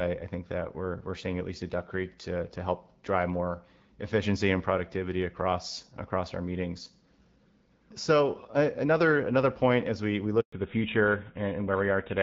i, I think that we're, we're seeing at least at duck creek to, to help drive more efficiency and productivity across across our meetings so uh, another another point as we, we look to the future and, and where we are today